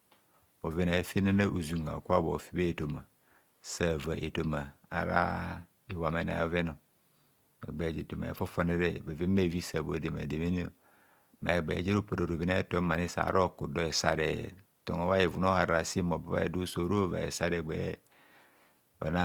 bhoven a'fenana izum aka bhofi bha efoma, sava etoma ara iwamene a'bhoven egbeh efoma efofone re bheven bhevi sa bho demademe ne, ma egbaje robhen a'eto ara roku dor hese re ororo ba bha hivum o- harara sin mbho ba bha hida sohoro virai hesare egbeh, ona